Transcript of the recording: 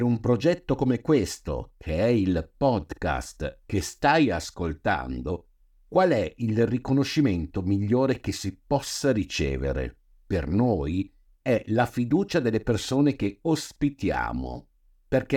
un progetto come questo, che è il podcast che stai ascoltando, qual è il riconoscimento migliore che si possa ricevere? Per noi è la fiducia delle persone che ospitiamo perché